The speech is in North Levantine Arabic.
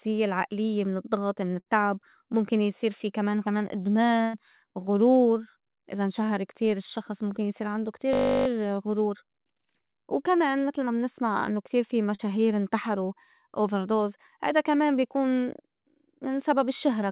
العقليّة، من الضّغط، من التّعب، مُمكن يصير في كمان- كمان إدمان، ،غرور إذا انشهر كتير الشّخص مُمكن يصير عندوا كتير غرور، وكمان متل ما منسمع إنّو كتير في مشاهير انتحروا overdose هيدا كمان بكون من سبب الشّهرة